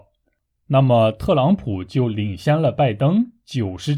那么特朗普就领先了拜登九十